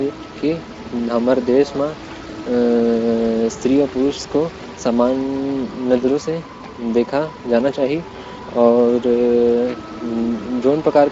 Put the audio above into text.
के समान भाव से देखे बर चाही। हर स्त्री, पुरुष के हमन ला एक भाव से देखे बर